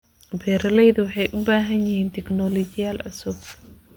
Beeraleydu waxay u baahan yihiin tignoolajiyad cusub.